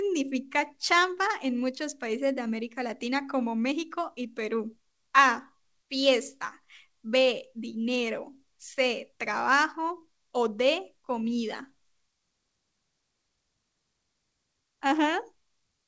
significa chamba en muchos países de América Latina como México y Perú? A, fiesta. B, dinero. C, trabajo. O D, comida. Ajá.